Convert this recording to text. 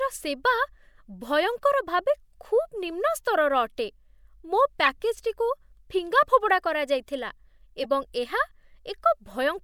ସେବା ଭୟଙ୍କର ଭାବେ ଖୁବ୍ ନିମ୍ନ ସ୍ତରର ଅଟେ ମୋ ପ୍ୟାକେଜ୍ଟିକୁ ଫିଙ୍ଗାଫୋପଡ଼ା କରାଯାଇଥିଲା, ଏବଂ ଏହା ଏକ ଭୟଙ୍କର